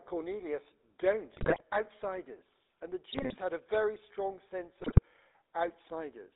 Cornelius don't, they're outsiders. And the Jews had a very strong sense of outsiders,